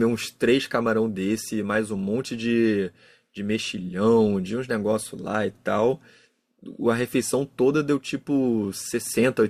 uns três camarão desse, mais um monte de, de mexilhão, de uns negócios lá e tal. O- A refeição toda deu tipo 60